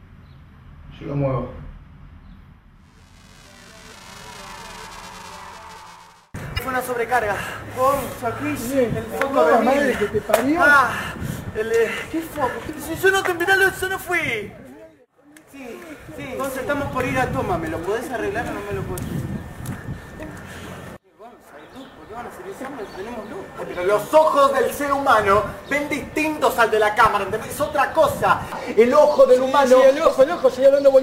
Yo lo muevo. fue una sobrecarga. Por oh, aquí, el foco de madre que te parió. Ah, el, eh, ¿Qué foco? Si yo no te yo no fui. Sí, sí. Entonces estamos por ir a toma. ¿Me lo podés arreglar o no me lo podés? No. Pero los ojos del ser humano ven distintos al de la cámara, Es otra cosa. El ojo del humano. Sí, el ojo, el ojo, estoy hablando